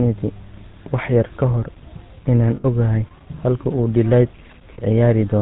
idhi wax yar ka hor inaan ogahay halka uu De Ligt ka ciyaari